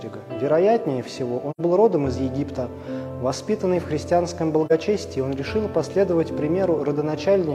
Вероятнее всего, он был родом из Египта. Воспитанный в христианском благочестии, он решил последовать примеру родоначальников